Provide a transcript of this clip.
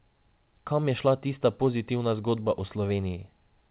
Kam je šla tista pozitivna zgodba o Sloveniji?